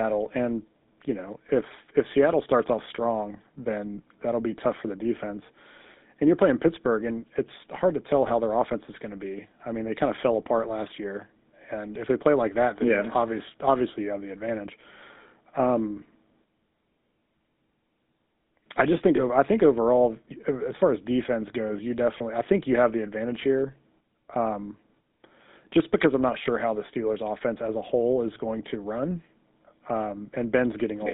Seattle, and you know, if if Seattle starts off strong, then that'll be tough for the defense. And you're playing Pittsburgh, and it's hard to tell how their offense is going to be. I mean, they kind of fell apart last year, and if they play like that, then yeah. obvious, obviously you have the advantage. Um, I just think I think overall, as far as defense goes, you definitely I think you have the advantage here. Um, just because I'm not sure how the Steelers offense as a whole is going to run. Um, and Ben's getting